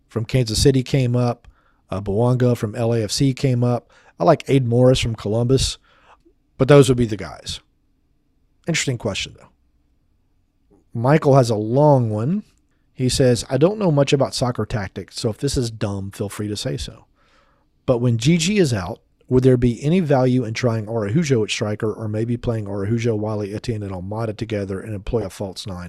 from Kansas City came up. Uh, Bouanga from LAFC came up. I like Aid Morris from Columbus, but those would be the guys. Interesting question, though. Michael has a long one. He says, I don't know much about soccer tactics, so if this is dumb, feel free to say so. But when Gigi is out, would there be any value in trying Araujo at striker or maybe playing Araujo, Wiley, Etienne, and Almada together and employ a false nine?